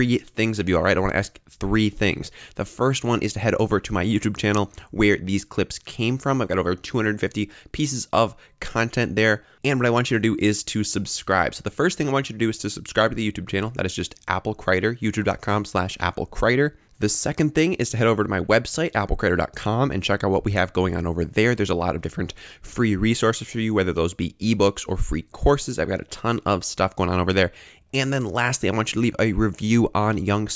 things of you, all right? I want to ask three things. The first one is to head over to my YouTube channel where these clips came from. I've got over 250 pieces of content there. And what I want you to do is to subscribe. So the first thing I want you to do is to subscribe to the YouTube channel. That is just Apple Kreider, youtube.com slash Apple the second thing is to head over to my website, applecreator.com, and check out what we have going on over there. There's a lot of different free resources for you, whether those be ebooks or free courses. I've got a ton of stuff going on over there. And then lastly, I want you to leave a review on Young